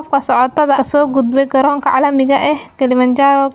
Qofka socotada ka soo gudbay garoonka caalamiga ah ee Kilimanjaro